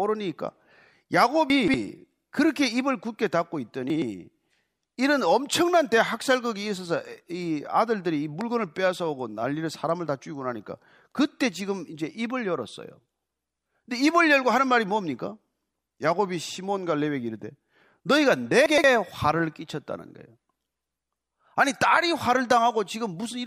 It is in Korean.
오르니까 야곱이 그렇게 입을 굳게 닫고 있더니 이런 엄청난 대학살극이 있어서 이 아들들이 이 물건을 빼앗아오고 난리를 사람을 다 죽이고 나니까 그때 지금 이제 입을 열었어요 근데 입을 열고 하는 말이 뭡니까? 야곱이 시몬과 레위에 이르되 너희가 내게 화를 끼쳤다는 거예요. 아니 딸이 화를 당하고 지금 무슨